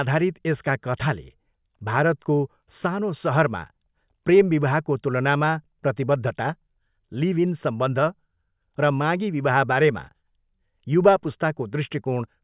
आधारित यसका कथाले भारतको सानो सहरमा प्रेम विवाहको तुलनामा प्रतिबद्धता, लिभ इन सम्बन्ध र मागी विवाहबारेमा युवा पुस्ताको दृष्टिकोण